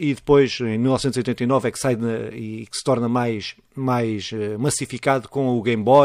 e depois, em 1989, é que sai e que se torna mais, mais eh, massificado com o Game Boy,